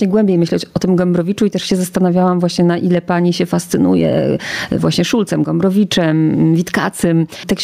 głębiej myśleć o tym Gombrowiczu i też się zastanawiałam właśnie na ile pani się fascynuje e, właśnie Szulcem, Gombrowiczem, mm, Witkacym. Tę